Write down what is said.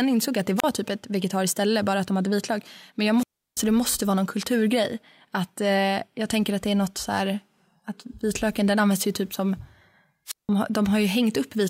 insåg jag att det var typ ett vegetariskt ställe, bara att de hade vitlök. Men jag alltså det måste vara någon kulturgrej. Att, eh, jag tänker att det är något så här, att vitlöken den används ju typ som, de, de har ju hängt upp